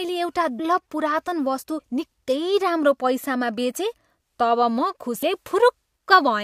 मैले एउटा दुर्लभ पुरातन वस्तु निकै राम्रै पैसामा बेचेँ तब म खुसीले फुरुक्क भएँ।